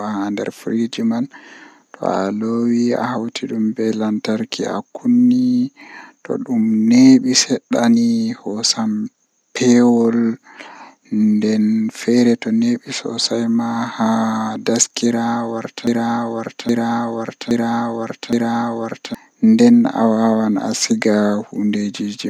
burdaa yiduki,